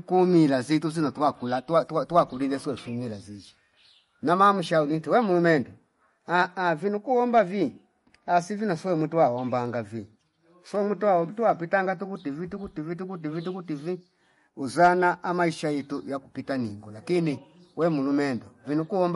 kumila zitu zino twa kula tuwa- tuwa- tuwakulile siwe fumi lazizi nama mshauniti we mulu mende ahh vinu kuomba vi asi vino swelu muntu waombanga vi sweo mwito wao tuwa pitangata tukutivitu- ukutivitu- ukutivitu- ukutivitu- ukutiviti uzana amaisha itu yakupita ningo lakini wemulu mende vino kuomba